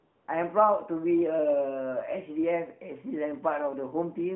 I am proud to be a S_C_D_F actually like part of the Home Team